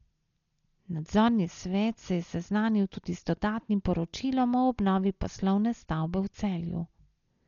Nadzorni svet se je seznanil tudi z dodatnim poročilom o obnovi poslovne stavbe v Celju.